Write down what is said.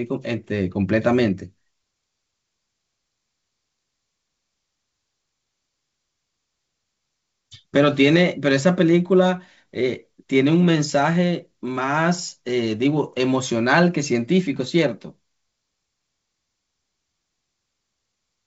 vi com- este, completamente. Pero tiene, pero esa película eh, tiene un mensaje más, eh, digo, emocional que científico, ¿cierto?